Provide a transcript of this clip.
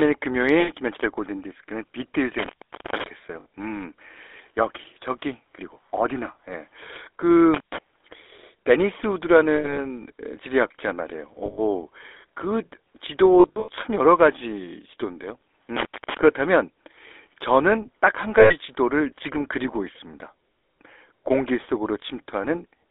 금요일 김현철의 골든 디스크는 비틀즈의 시작했어요. 음. 여기, 저기, 그리고 어디나. 예. 그 데니스 우드라는 지리학자 말이에요. 오. 그 지도도 참 여러 가지 지도인데요. 그렇다면 저는 딱 한 가지 지도를 지금 그리고 있습니다. 공기 속으로 침투하는